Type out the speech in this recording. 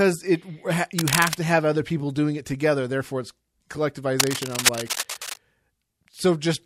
it you have to have other people doing it together. Therefore, it's collectivization." I'm like, "So just